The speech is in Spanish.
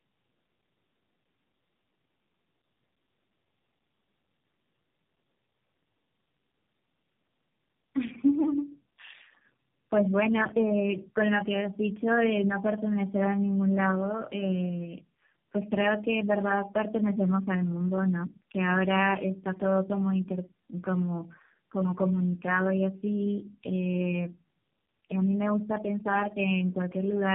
Pues bueno, eh, con lo que has dicho de no pertenecer a ningún lado, eh, pues creo que en verdad pertenecemos al mundo, ¿no? Que ahora está todo como inter- como, como comunicado y así. eh, a mí me gusta pensar que en cualquier lugar